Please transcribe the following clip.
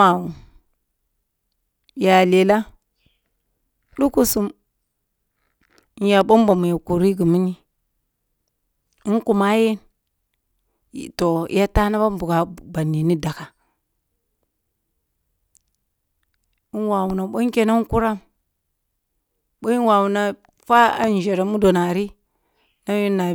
ma wun ya lela ɗukusum nya ɓom bamu nkur ghi mini, nkum a yen toh ya tah na bam ban a bandi ni dagha, nwawuna boh keneang kuram, ɓboh nwawuna fwa a nȝhere udo nari na nnabiya